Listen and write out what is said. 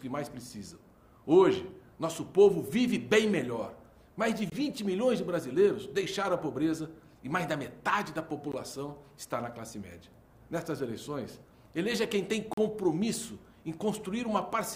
que mais precisam. Hoje, nosso povo vive bem melhor. Mais de 20 milhões de brasileiros deixaram a pobreza e mais da metade da população está na classe média. Nestas eleições, eleja quem tem compromisso em construir uma parceria